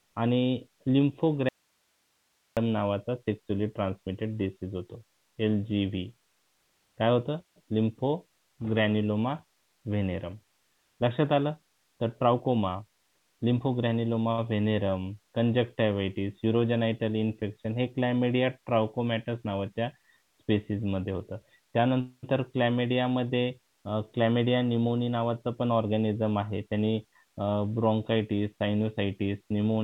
आणि लिम्फोग्रॅन्युलोमा नावाचा sexually transmitted disease होतो एल जी व्ही काय होतं लिम्फो ग्रॅन्युलोमा व्हेनेरम लक्षात आलं तर ट्राउकोमा लिम्फोग्रॅन्युलोमा व्हेनेरम कंजक्टायटीस युरोजनायटल इन्फेक्शन हे क्लॅमेडिया ट्राउकोमॅटस नावाच्या स्पेसिसमध्ये होतं त्यानंतर क्लॅमेडियामध्ये क्लॅमेडिया निमोनी नावाचं पण ऑर्गॅनिझम आहे त्यांनी ब्रॉन्कायटिस सायनोसायटिस